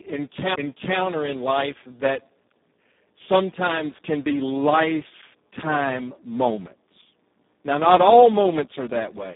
encounter in life that sometimes can be lifetime moments. Now, not all moments are that way,